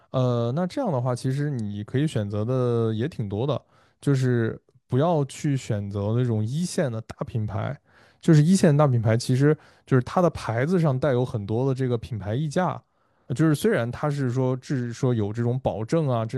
呃，那这样的话，其实你可以选择的也挺多的，就是不要去选择那种一线的大品牌，就是一线大品牌，其实就是它的牌子上带有很多的这个品牌溢价，呃就是虽然它是说只说有这种保证啊，这